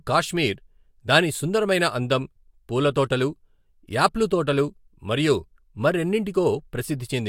కాశ్మీర్ దాని సుందరమైన అందం, పూల తోటలు, యాప్లు తోటలు మరియు మరెన్నింటికో ప్రసిద్ధి